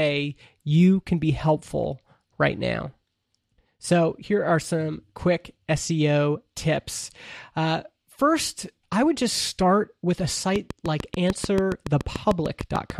way you can be helpful right now. So, here are some quick SEO tips. Uh, first, I would just start with a site like answerthepublic.com.